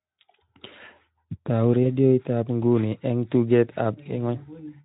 Tau redioyetab nguni eng tugetab ingony